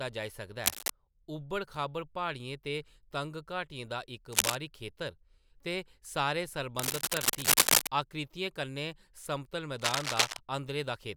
जाई सकदा हैः ऊबड़-खाबड़ प्हाड़ियें ते तंग घाटियें दा इक बाह्‌री खेतर, ते सारे संबद्ध धरती आकृतियें कन्नै समतल मदान दा अंदरै दा